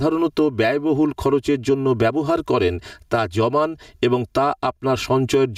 সাধারণত ব্যয়বহুল খরচের জন্য ব্যবহার করেন, তা জমান এবং তা আপনার সঞ্চয়ের